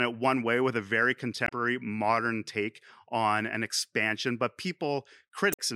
it one way with a very contemporary, modern take on an expansion, but people, critics,